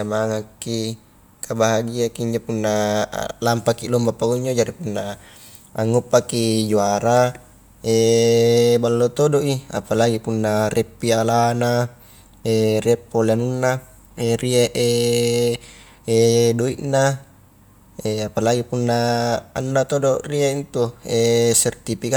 semangatki, ka bahagiaki injo punna a lampaki lomba pakunjo jari punna anguppaki juara ballo todoi, apalagi punna rie pialana rie pole anunna rie doikna, apalagi punna anunna todo rie intu sertifikatna